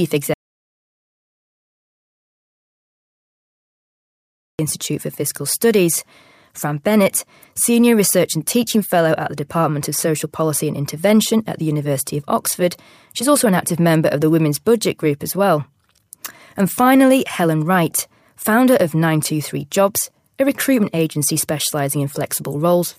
Chief Executive Institute for Fiscal Studies, Fran Bennett, Senior Research and Teaching Fellow at the Department of Social Policy and Intervention at the University of Oxford. She's also an active member of the Women's Budget Group as well. And finally, Helen Wright, founder of 923 Jobs, a recruitment agency specialising in flexible roles